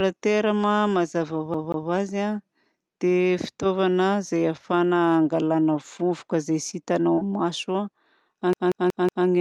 aspiratera moa mazava ho azy a dia fitaovana izay ahafahana hangalana vovoka izay tsy hitanao maso any